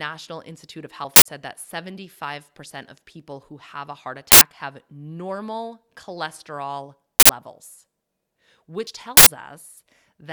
National Institute of Health said that 75% of people who have a heart attack have normal cholesterol levels, which tells us